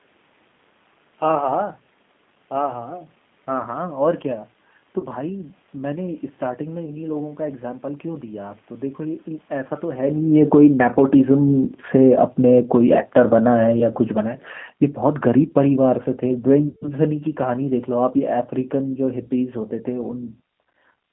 हाँ हाँ हाँ हाँ हाँ हाँ और क्या तो भाई मैंने स्टार्टिंग में इन्हीं लोगों का एग्जाम्पल क्यों दिया आपको देखो ये ये ऐसा तो है नहीं ये कोई नेपोटिज्म से अपने कोई एक्टर बना है या कुछ बना है ये बहुत गरीब परिवार से थे ड्वेन जॉनसन की कहानी देख लो आप ये अफ्रीकन जो हिपीज होते थे उन